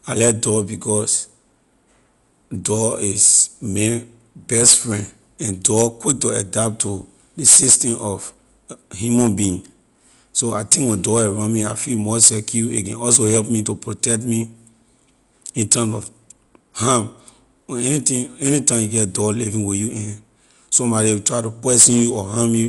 I like dog because dog is man best friend and dog quick to adapt to ley system of human being so I think when dog around me I feel more secure a can also help me to protect me in time of harm when anything anytime you get dog living with you and somebody try to poison you or harm you,